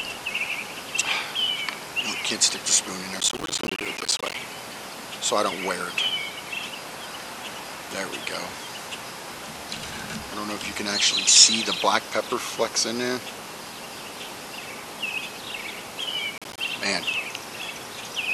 stick the spoon in there, so we're just going to do it this way so I don't wear it. There we go. I don't know if you can actually see the black pepper flecks in there. Man.